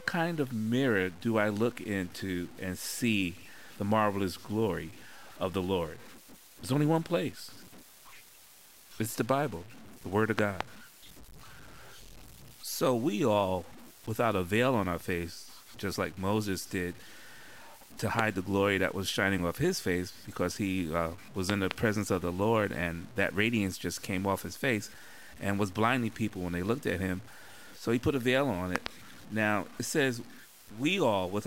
kind of mirror do I look into and see the marvelous glory of the Lord? There's only one place. It's the Bible the Word of God. So we all, without a veil on our face, just like Moses did, to hide the glory that was shining off his face because he uh, was in the presence of the Lord and that radiance just came off his face and was blinding people when they looked at him. So he put a veil on it. Now it says, We all with